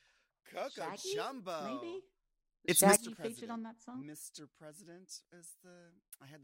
Coco Jumbo. Maybe? It's Shaggy Mr. President. featured on that song? Mr. President is the. I had